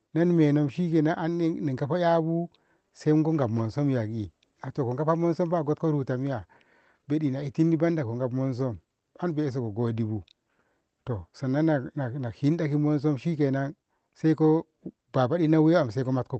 nani meno shikenan anni ingafa 'yabu sai in gaf moisum yagi, ahto ko gafa moisum ba gotko ruta miya? ɓeɗi na itinni banda ko gofa moisum han ɓe'ina ko godibu to sannan na- na- nako inɗeno ki monsum shikenan saiko babaɗi nawuyo am saiko matko